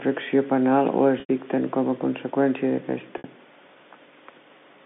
d'infracció penal o es dicten com a conseqüència d'aquesta.